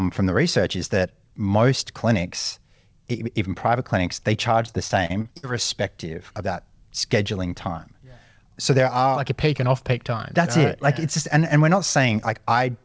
from the research is that most clinics, even private clinics, they charge the same, irrespective of that scheduling time so there are like a peak and off peak time. That's right? it. Like yeah. it's just, and, and we're not saying like I